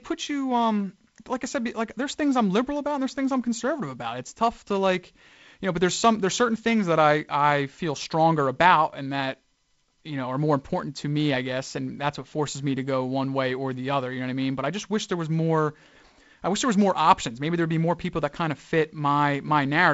puts you um like I said like there's things I'm liberal about and there's things I'm conservative about. It's tough to like you know, but there's some there's certain things that I I feel stronger about and that you know are more important to me, I guess, and that's what forces me to go one way or the other, you know what I mean? But I just wish there was more I wish there was more options. Maybe there'd be more people that kind of fit my my